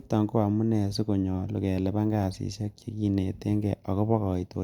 Niton ko amune si konyolu kelipan kasisiek che kinetege agobo koitosiekab